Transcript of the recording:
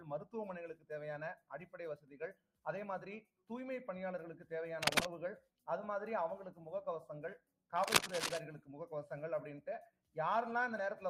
மருத்துவமனைகளுக்கு தேவையான அடிப்படை வசதிகள் அதே மாதிரி தூய்மை பணியாளர்களுக்கு தேவையான உணவுகள் அது மாதிரி அவங்களுக்கு முகக்கவசங்கள் காவல்துறை அதிகாரிகளுக்கு முகக்கவசங்கள் அப்படின்ட்டு யாரெல்லாம் இந்த நேரத்தில்